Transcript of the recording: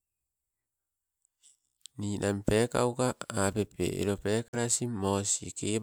Ninang pekauka apepe, elo pekala asing mosi